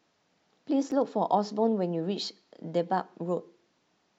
please look for Osborn when you reach Dedap Road